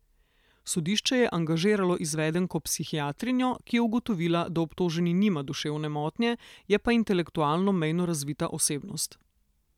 Sodišče je angažiralo izvedenko psihiatrinjo, ki je ugotovila, da obtoženi nima duševne motnje, je pa intelektualno mejno razvita osebnost.